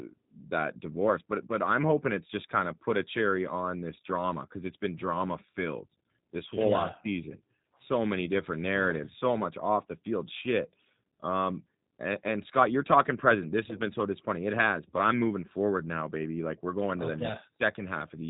that divorce. But but I'm hoping it's just kind of put a cherry on this drama because it's been drama filled this whole yeah. season. So many different narratives, so much off the field shit. Um, and, and, Scott, you're talking present. This has been so disappointing. It has, but I'm moving forward now, baby. Like we're going to the second half of the